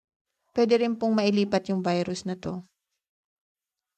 pwede rin pong mailipat yung virus na to.